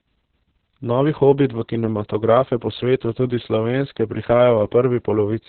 Novi Hobit v kinematografe po svetu, tudi slovenske, prihaja v prvi polovici